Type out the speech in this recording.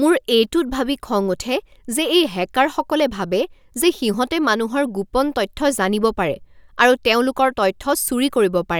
মোৰ এইটোত ভাবি খং উঠে যে এই হেকাৰসকলে ভাবে যে সিহঁতে মানুহৰ গোপন তথ্য জানিব পাৰে আৰু তেওঁলোকৰ তথ্য চুৰি কৰিব পাৰে।